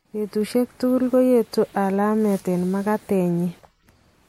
Betushek tugu koyetu alamet eng makate nyin.